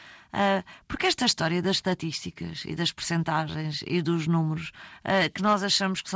Ah, porque esta história das estatísticas e das percentagens e dos números ah, que nós achamos que são